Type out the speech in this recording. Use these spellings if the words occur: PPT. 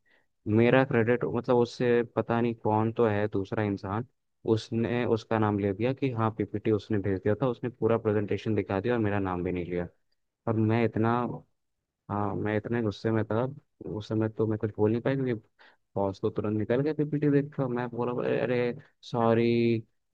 मेरा क्रेडिट मतलब उससे पता नहीं कौन तो है दूसरा इंसान उसने उसका नाम ले दिया कि हाँ पीपीटी उसने भेज दिया था उसने पूरा प्रेजेंटेशन दिखा दिया और मेरा नाम भी नहीं लिया और मैं इतना हाँ मैं इतने गुस्से में था उस समय तो मैं कुछ बोल नहीं पाया क्योंकि बॉस तो तुरंत निकल गए पीपीटी देखकर मैं बोला अरे अरे सॉरी